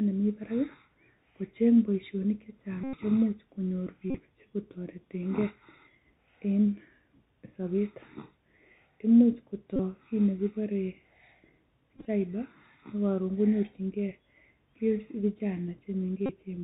nemi barak kocheng boisionik che chang cheimuch konyor biik sikotoretenge en sobet. Imuch kotoo kit nekibore cyber ak koron konyorjinge vijana chemengechen